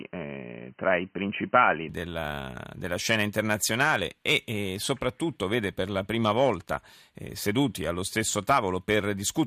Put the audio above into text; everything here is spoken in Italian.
eh, tra i principali della, della scena internazionale e, e, soprattutto vede per la prima volta eh, seduti allo stesso tavolo per discutere